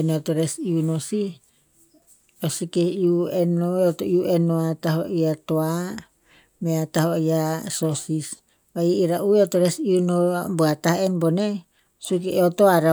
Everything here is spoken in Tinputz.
enn eo to nes iuh roh sih, eh seke iuh enn no ya, eo to iuh enn no ya a tah va'i a toah mea tah va'i a sosis. Va'i era'u eo to nes iuh no a bua tah enn boneh, suk eh eo hara